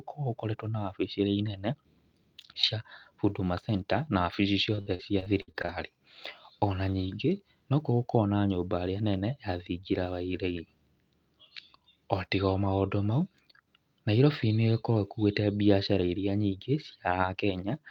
gũkoragwo gũkoretwo na wabici irĩa nene cia Huduma Center, na wabici ciothe cia thirikari. Ona nyingĩ nokuo gũkoragwo na nyũmba ĩrĩa nene ya thingira ya iregi. O tiga maũndũ mau, Nairobi nĩ ĩkoragwo ĩkuĩte biacara irĩa nyingĩ cia Kenya,